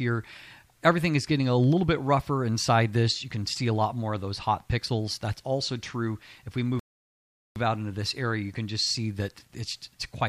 here everything is getting a little bit rougher inside this. You can see a lot more of those hot pixels. That's also true. If we move out into this area, you can just see that it's, it's quite